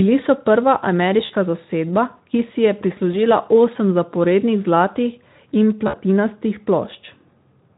Bili so prva ameriška zasedba, ki si je prislužila osem zaporednih zlatih in platinastih plošč.